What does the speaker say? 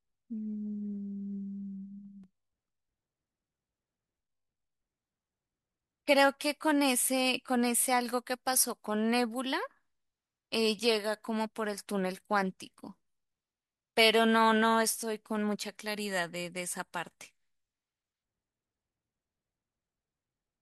Mm, Creo que con ese, con ese algo que pasó con Nebula, eh, llega como por el túnel cuántico, pero no, no estoy con mucha claridad de, de esa parte.